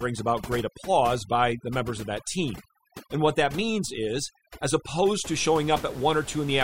brings about great applause by the members of that team. And what that means is, as opposed to showing up at 1 or 2 in the